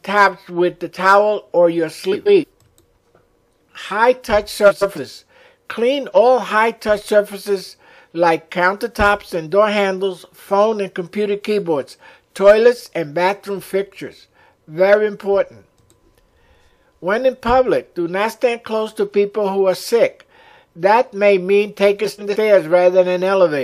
taps with the towel or your sleeve. High touch surfaces. Clean all high touch surfaces like countertops and door handles, phone and computer keyboards, toilets and bathroom fixtures. Very important. When in public, do not stand close to people who are sick. That may mean taking the stairs rather than an elevator.